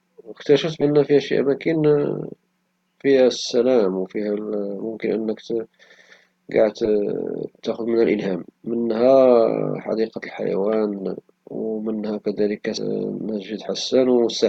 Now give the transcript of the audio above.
اكتشفت بلي فيها شي نوع من السلام ، وممكن تأخذ منها الالهام، ومنها حديقة الحيوان ومنها كذلك مسجد حسان والساحة